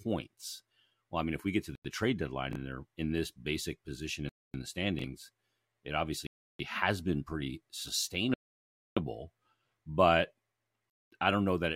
points? Well, I mean, if we get to the trade deadline and they're in this basic position in the standings, it obviously has been pretty sustainable, but I don't know that